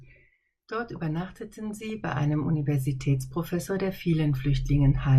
Dort übernachteten sie bei einem Universitätsprofessor, der vielen Flüchtlingen